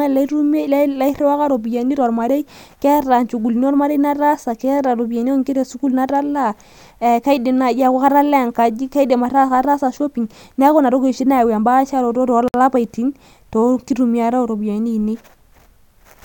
leiruwaka tormarei naa keeta ichugulini ormarei nataasa , keeta iropiyiani oonkera esukul natalaa, kaidim naaji aku atalaa engaji, kaim naaji aaku katasa shopping ,neeku ina toki oshi nayau empaasharoto toolapatin tookitumiat oropiyiani ai nei.